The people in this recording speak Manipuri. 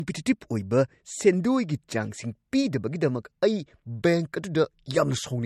ꯀꯝꯄꯤꯇꯤꯇꯤꯚ ꯑꯣꯏꯕ ꯁꯦꯟꯗꯣꯏꯒꯤ ꯆꯥꯡꯁꯤꯡ ꯄꯤꯗꯕꯒꯤꯗꯃꯛ ꯑꯩ ꯕꯦꯡꯛ ꯑꯗꯨꯗ ꯌꯥꯝꯅ ꯁꯥꯎꯅꯤꯡꯏ